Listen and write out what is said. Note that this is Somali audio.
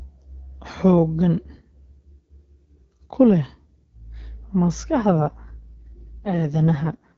togan ku leh maskaxda aadanaha,